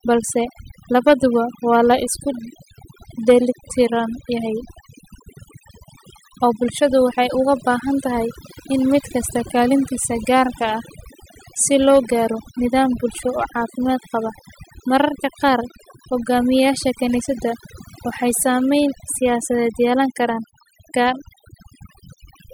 balse labaduba waa la isku dheelitiran yahay oo bulshadu waxay uga baahan tahay mid kasta kaalintiisa gaarka ah si loo gaaro nidaam bulsho oo caafimaad qaba. Mararka qaar hoggaamiyayaasha kaniisadda waxay saameyn siyaasadeed yeelan karaan, gaar.